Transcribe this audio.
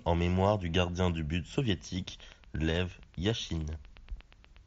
en mémoire du gardien de but soviétique Lev Yachine.